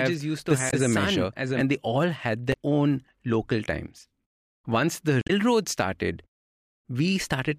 villages used to have the as a measure, and they all had own local times. Once the railroad started, we started